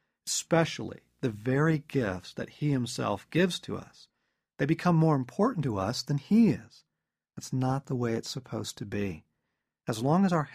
especially the very gifts that He Himself gives to us. They become more important to us than He is. That's not the way it's supposed to be. As long as our